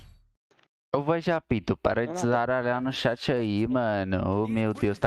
Eu vou, pito. para de zaralhar no chat aí, mano. Oh, meu Deus, tá